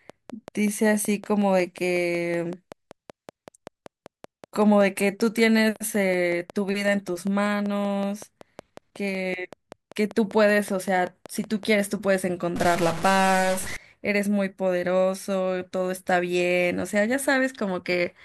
dice así como de que, como de que tú tienes eh, tu vida en tus manos que, que tú puedes, o sea, si tú quieres, tú puedes encontrar la paz, eres muy poderoso, todo está bien, o sea, ya sabes como que